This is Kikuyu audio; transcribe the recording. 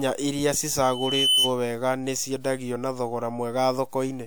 iria cicagũrĩtwo wega nĩ ciendagio na thogora mwega thoko-inĩ